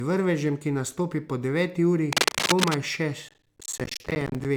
vrvežem, ki nastopi po deveti uri, komaj še seštejem dve